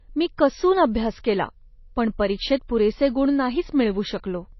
मी कसून अभ्यास केला, पण परीक्षेत पुरेसे गुण नाहीच मिळवू शकलो.